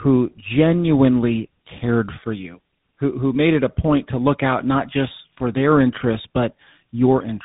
who genuinely cared for you, who, who made it a point to look out not just for their interests, but your